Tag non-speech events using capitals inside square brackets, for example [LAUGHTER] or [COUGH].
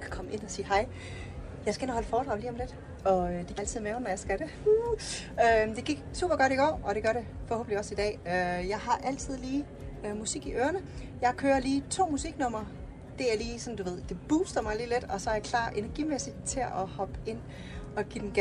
kan komme ind og sige hej. Jeg skal ind og holde foredrag lige om lidt, og øh, det altid maven, når jeg skal det. [LAUGHS] Øhm, det gik super godt i går, og det gør det forhåbentlig også i dag. Øh, jeg har altid lige øh, musik i ørerne. Jeg kører lige to musiknumre. Det er lige sådan, du ved, det booster mig lige lidt, og så er jeg klar energimæssigt til at hoppe ind og give den